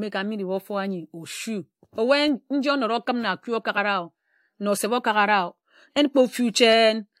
ka minute ōfor ānyi oshu o wen nji ónod okim na aku okakara na oseb okakara en kpe féw chen